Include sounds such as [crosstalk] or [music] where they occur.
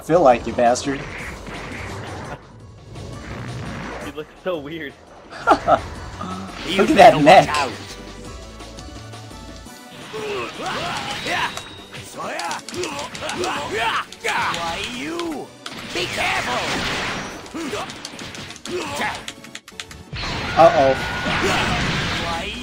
feel like you, bastard. you look so weird. [laughs] Look at that neck! Out. Why you? Be careful! Uh-oh. Why